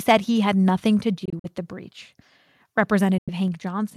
said he had nothing to do with the breach. Representative Hank Johnson,